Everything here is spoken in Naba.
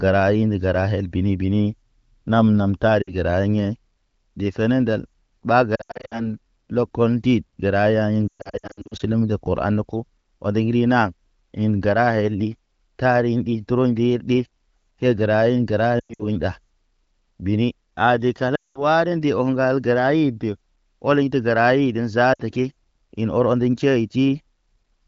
gəra indi gəra hel bini bini. Nam- nam tari gəra eɲḛ, ɗi fene ndel, ɓa gəra eɲan, lokɔn ɗit. Gəra eɲan, gəra eɲan muslim de kuran de ku, o digri na, in gəra heli tariŋ in dro ŋgir ɗi. Ke gəra in gəra ɲuwinda. Bini a de kale ware ndi oŋ gal gəra i de, ɔliŋ te gəra de zaata ke in ɔrɔ nde kiyaytai.